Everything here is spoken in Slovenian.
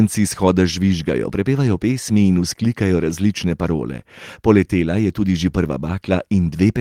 shoda žvižgajo, prepevajo pesmi in vzklikajo različne parole, poletela je tudi že prva bakla in dve